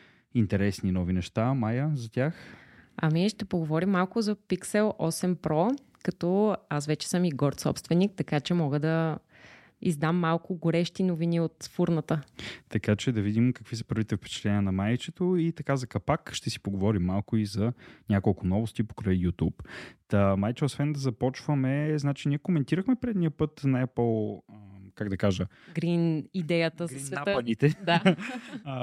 интересни нови неща. Майя, за тях? Ами ще поговорим малко за Pixel 8 Pro, като аз вече съм и горд собственик, така че мога да издам малко горещи новини от фурната. Така че да видим какви са първите впечатления на майчето и така за капак ще си поговорим малко и за няколко новости покрай YouTube. Та, майче, освен да започваме, значи ние коментирахме предния път на Apple как да кажа... Грин идеята за света. Напаните, да. а,